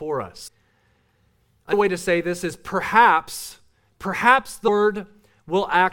us. way to say this is perhaps, perhaps the Lord will act